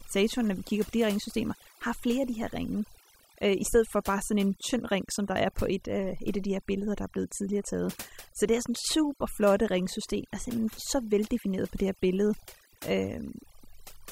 Saturn, når vi kigger på de her ringsystemer, har flere af de her ringe, øh, i stedet for bare sådan en tynd ring, som der er på et, øh, et af de her billeder, der er blevet tidligere taget. Så det er sådan super flotte ringsystem, altså simpelthen så veldefineret på det her billede. Øh,